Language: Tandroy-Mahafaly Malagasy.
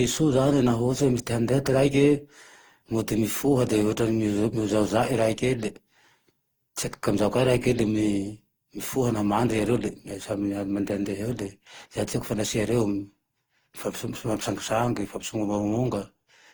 piso io laha ohatsy misy te handeha ty raike mody mifoha. De ohatsiny mizahozahy raike le tseriky amin'izay koa raike, mifoha na mandry ereo. Le samy mandehandeha eo le, zay ty haiko fa lasa ereo mifampi- mifampisangisangy, mifampisomongamonga.